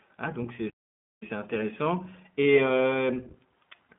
Ah donc c'est c'est intéressant. Et euh,